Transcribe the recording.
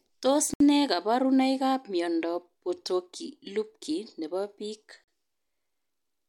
Tos ne kabarunoik ap miondoop Potocki Lupki nepo piik?